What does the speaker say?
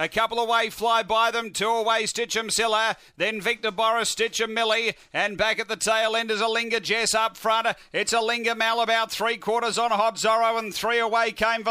A couple away, fly by them. Two away, Stitchem Silla. Then Victor Boris, Stitcher Millie. And back at the tail end is Alinga Jess up front. It's Alinga Mal about three quarters on Hot Zorro, and three away came